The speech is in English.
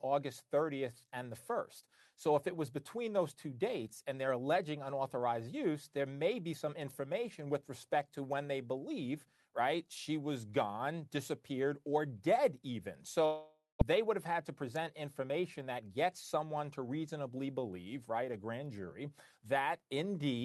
August 30th and the 1st. So if it was between those two dates and they're alleging unauthorized use, there may be some information with respect to when they believe, right, she was gone, disappeared, or dead even. So they would have had to present information that gets someone to reasonably believe, right, a grand jury, that indeed